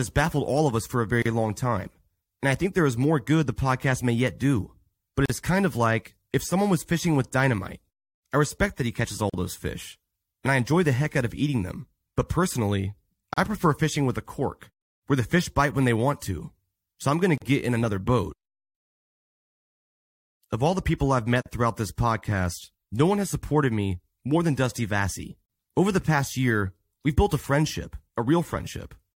has baffled all of us for a very long time. And I think there is more good the podcast may yet do. But it's kind of like if someone was fishing with dynamite. I respect that he catches all those fish, and I enjoy the heck out of eating them. But personally, I prefer fishing with a cork, where the fish bite when they want to. So I'm going to get in another boat. Of all the people I've met throughout this podcast, no one has supported me more than Dusty Vassy. Over the past year, we've built a friendship, a real friendship,